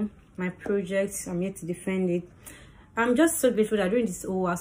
my project i'm yet to defend it I'm just so grateful that during this whole ASUU